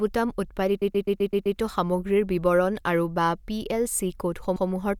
বুটাম উৎপাদিত সামগ্ৰীৰ বিৱৰণ আৰু বা পি এল চি কোডসমূহৰ